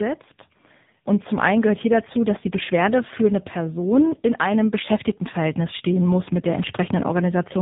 Und zum einen gehört hier dazu, dass die Beschwerde für eine Person in einem Beschäftigtenverhältnis stehen muss mit der entsprechenden Organisation,